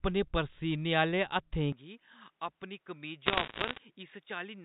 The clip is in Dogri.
अपने परसीने आह्‌ले हत्थें गी अपनी कमीजा उप्पर इस चाल्ली